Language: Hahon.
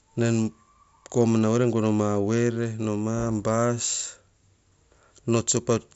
Nao en koma na voere, dema, bass, pots